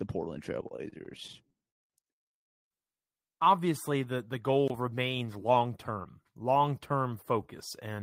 the Portland Trailblazers. Obviously, the, the goal remains long term long term focus. And